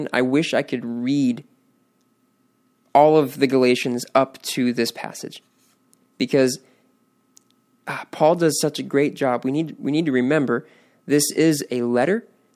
I wish I could read all of the Galatians up to this passage because ah, Paul does such a great job. We need, we need to remember this is a letter